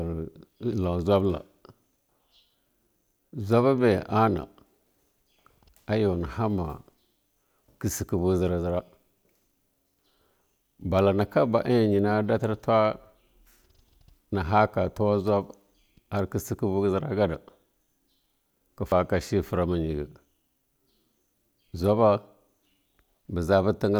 julabla, zwababe anah ayou hama'a ke seke bu jira-jira balana eh ana ka ba e nyina dahir tula, na haka tuwa jwab ar ke sikebuke jira-jira gare ar ka taga ka shi frama nye ga, jwaba ja be thenla